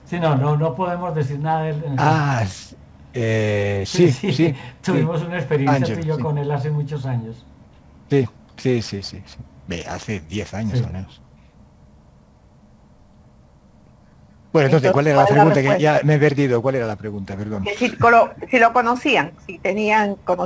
Sí, no, no, no podemos decir nada este Ah, eh, sí, sí, sí, Tuvimos una experiencia con él hace muchos años. Sí, sí, sí, sí. Hace 10 años al menos. Bueno, entonces, ¿cuál era la pregunta? que ya me he perdido. ¿Cuál era la pregunta? Perdón. si, lo, si lo conocían, si tenían